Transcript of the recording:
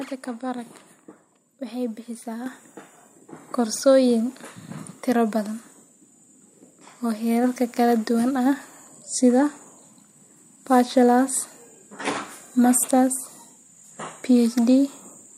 Kabarak waxay bixisaa koorsooyin tiro badan oo heerarka kala duwan ah sida Bachelor's, Master's, PhD,